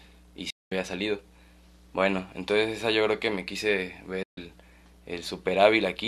y había salido. Bueno, entonces esa yo creo que me quise ver el, el super hábil aquí.